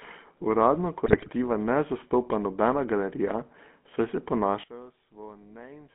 Uradno kolektiva ne zastopa nobena galerija, saj se ponašajo s svojo